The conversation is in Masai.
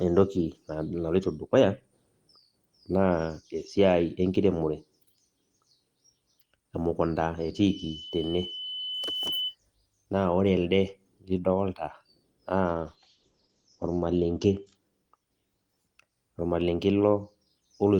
entoki naloito dukuya naa esiai enkiremore emkunda etiiki tende, naa ore elde lidolta naa ormalenge ele loloito